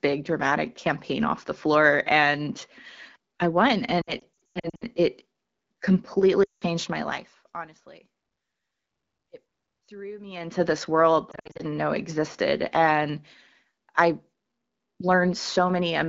big dramatic campaign off the floor and I won. And it, and it completely changed my life, honestly. It threw me into this world that I didn't know existed. And I learned so many